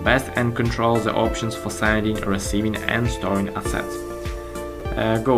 best and control the options for sending, receiving and storing assets. Uh, go